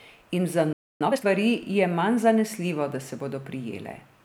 In za nove stvari je manj zanesljivo, da se bodo prijele.